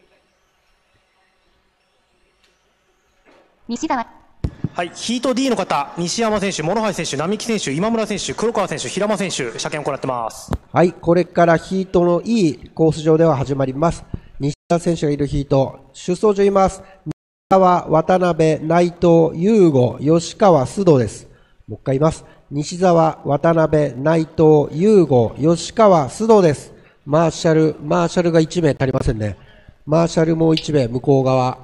西澤はい、ヒート D の方、西山選手、諸橋選手、並木選手、今村選手、黒川選手、平間選手、車検を行ってます。はい、これからヒートのいいコース上では始まります。西澤選手がいるヒート、出走中います。澤、渡辺、内藤、優吾、吉川、須藤です。もう一回言います。西澤、渡辺、内藤、優吾、吉川、須藤です。マーシャル、マーシャルが1名足りませんね。マーシャルもう1名、向こう側、